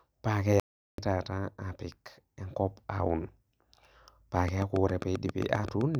paa keyauni taata apik enkop aun, paa keaku ore pee epiki enkop